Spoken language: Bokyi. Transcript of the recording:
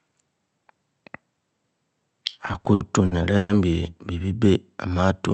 a’ku tun kirang woji-byi bi a’ma tun